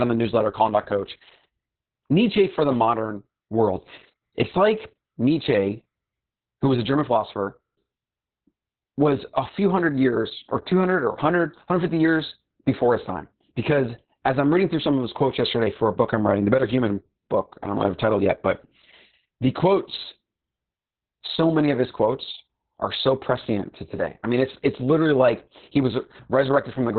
on the newsletter, Colin.coach. Nietzsche for the modern world. It's like Nietzsche, who was a German philosopher, was a few hundred years or 200 or 100, 150 years before his time. Because as I'm reading through some of his quotes yesterday for a book I'm writing, the Better Human book, I don't really have a title yet, but the quotes, so many of his quotes are so prescient to today. I mean, it's it's literally like he was resurrected from the